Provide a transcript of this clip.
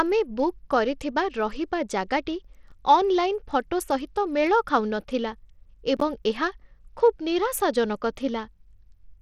ଆମେ ବୁକ୍ କରିଥିବା ରହିବା ଜାଗାଟି ଅନ୍‌ଲାଇନ୍ ଫଟୋ ସହିତ ମେଳ ଖାଉନଥିଲା, ଏବଂ ଏହା ଖୁବ୍ ନିରାଶାଜନକ ଥିଲା।